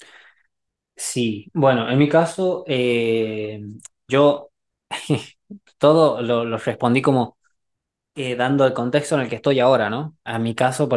Sí. Bueno, en mi caso, eh, yo todo lo, lo respondí como... eh, dando el contexto en el que estoy ahora, ¿no? A mi caso, por